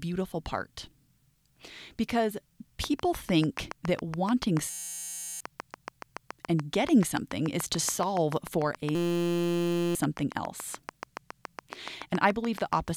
beautiful part because people think that wanting and getting something is to solve for a something else. And I believe the opposite